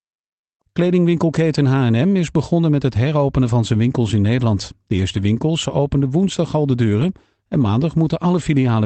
Kledingwinkelketen H&M is begonnen met het heropenen van zijn winkels in Nederland. De eerste winkels openden woensdag al de deuren en maandag moeten alle filialen